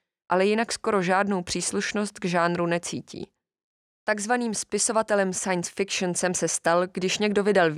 ale jinak skoro žádnou příslušnost k žánru necítí. Takzvaným spisovatelem science fiction jsem se stal, když někdo vydal